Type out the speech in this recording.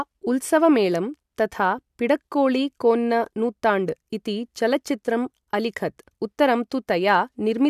उल्सवमेळं तथा पिडक्कोळि कोन्न नूत्ताण्ड् इति चलच्चित्रम् अलिखत्, उत्तरं तु तया निर्मितम्